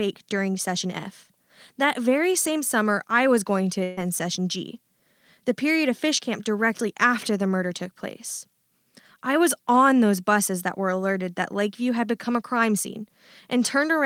fate during Session F. That very same summer, I was going to attend Session G, the period of Fish Camp directly after the murder took place. I was on those buses that were alerted that Lakeview had become a crime scene and turned